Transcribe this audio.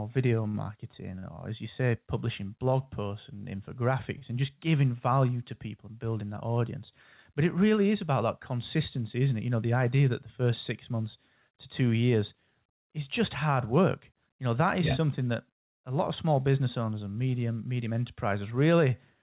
or video marketing, or as you say, publishing blog posts and infographics and just giving value to people and building that audience. But it really is about that consistency, isn't it? You know, the idea that the first six months to two years is just hard work. You know, that is yeah. something that a lot of small business owners and medium, medium enterprises really,